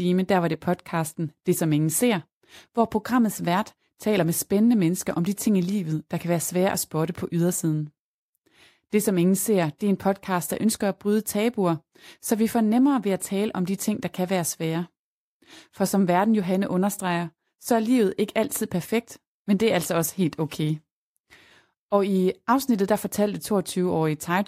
time, der var det podcasten Det som ingen ser, hvor programmets vært taler med spændende mennesker om de ting i livet, der kan være svære at spotte på ydersiden. Det som ingen ser, det er en podcast, der ønsker at bryde tabuer, så vi får nemmere ved at tale om de ting, der kan være svære. For som verden Johanne understreger, så er livet ikke altid perfekt, men det er altså også helt okay. Og i afsnittet der fortalte 22-årige Tejtur